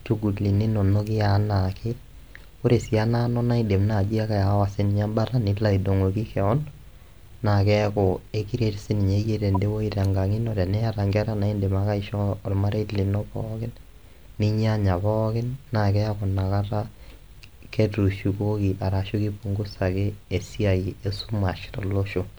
inono eanake . Ore siiena ano naa indim naji ake aawa embata nilo aidongoki kewon naa keaku ekiret sininye yie tenkang ino , tenaa iyata inkera naa indim ake aishoo ormarei lino pookin, ninyanya pookin naa keaku inakata ketushukoki arashu kipungusaki esiai esumash tolosho.